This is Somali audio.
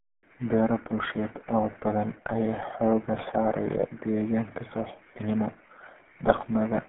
Beero bulsheed oo badan ayaa xooga saaraya deegaanka saaxiibtinimo, dhaqamada